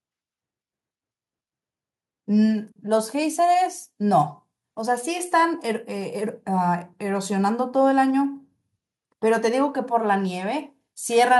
Mm, Los géiseres, no. O sea, sí están er- eh, er- ah, erosionando todo el año, pero te digo que por la nieve cierran